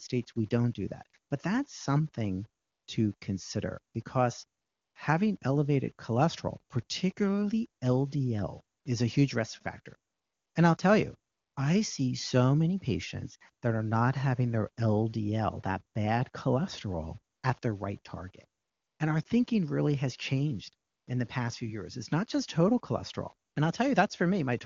States, we don't do that. But that's something to consider because having elevated cholesterol, particularly LDL, is a huge risk factor. And I'll tell you, I see so many patients that are not having their LDL, that bad cholesterol, at the right target. And our thinking really has changed in the past few years. It's not just total cholesterol. And I'll tell you, that's for me. My